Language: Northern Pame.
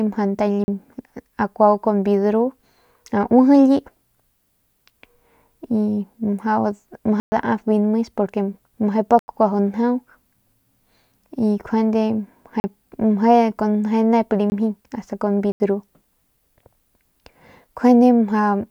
mjau ntañ kuau kun biu dru auijily mjau dap biu nmes porque meje pik kuajau njau y nkjuende meje nep lamjing asta kun biu dru nkjuande meje